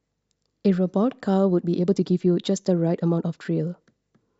a robot car would be able give you just the right amount of thrill